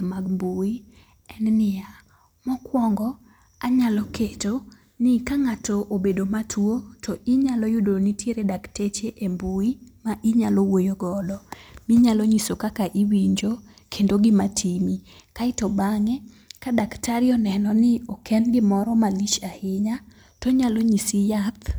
mag mbui en niya. Mokwongo, anyalo keto ni ka ng'ato obedo ma tuo, to inyalo yudo nitiere dakteche e mbui ma inyalo wuoyo godo. Minyalo nyiso kaka iwinjo, kendo gima timi. Keto bang'e, ka daktari oneno ni ok en gimoro malich ahinya, tonyalo nyisi yath